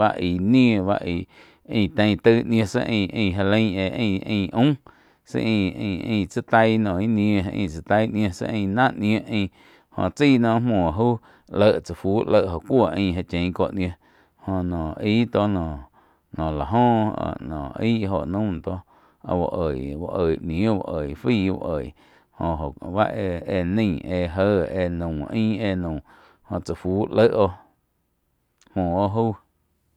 bá aig nih ai ein tein taig ñiu tsi ain-ain já lain ain-ain aum sih ain-ain tsá tai noh ih ñiu. Ain tsá taih ñiu si ain náh ñiu ain joh chái noh muo jau léh chá fuh léh oh cuo ain ja chien ko ñiu jo no ai tó no lá joh áh aí íh óho naum noh tóh áh uh oíh-uh oíh ñiu uh oíh faí uh oíh jo-jo báh eh eh-éh naih éh jéh éh naum ain éh naum jóh tsáh fu léh oh muo óh jau.